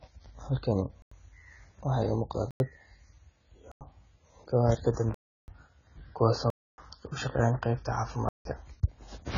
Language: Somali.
Halkani waxa iiga muuqata gawaariga dabdamiska kuwaaso ushaqee yan qeebta caafimadka .